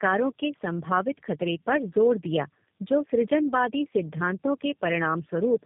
अधिकारों के संभावित खतरे पर जोर दिया जो सृजनवादी सिद्धांतों के परिणामस्वरूप